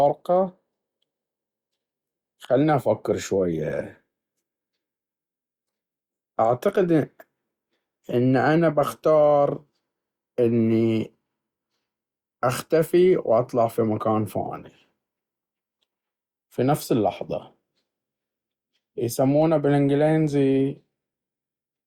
خارقة؟ خلني افكر شوية. اعتقد إن أنا بختار إني اختفي واطلع في مكان ثاني في نفس اللحظة، يسمونه بالإنجلينزي